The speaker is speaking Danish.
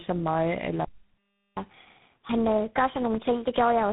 mig, eller han øh, gør sådan nogle ting. Det gjorde jeg også,